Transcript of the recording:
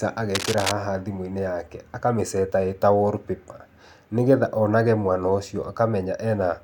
agekĩra haha thimũini yake akamĩceta ĩta wallpaper nĩgetha onage mwana ũcio ũkamenya ena